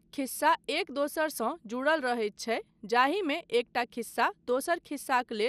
खिस्सा एक दोसरसँ जुड़ल रहैत छै जाहिमे एकटा खिस्सा दोसर खिस्साक लेल